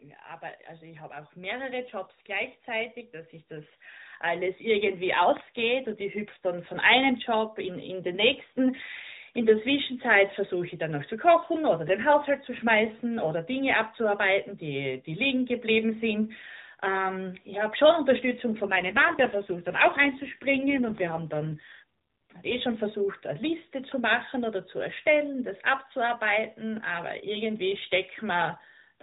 aber, also ich habe auch mehrere Jobs gleichzeitig, dass sich das alles irgendwie ausgeht und ich hüpfe dann von einem Job in, in den nächsten. In der Zwischenzeit versuche ich dann noch zu kochen oder den Haushalt zu schmeißen oder Dinge abzuarbeiten, die, die liegen geblieben sind. Ähm, ich habe schon Unterstützung von meinem Mann, der versucht dann auch einzuspringen und wir haben dann eh schon versucht, eine Liste zu machen oder zu erstellen, das abzuarbeiten, aber irgendwie steckt man